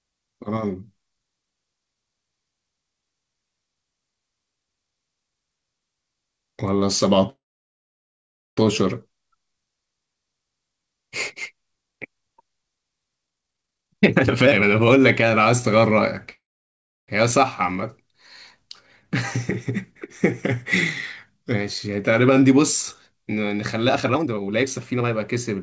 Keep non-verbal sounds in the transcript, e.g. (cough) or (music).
تمام ولا ال 17 (laughs) انا فاهم انا بقول لك يعني انا عايز تغير رايك هي صح عامه (laughs) ماشي يعني تقريبا دي بص ن- نخليها اخر راوند واللي هيكسب فينا بقى يبقى كسب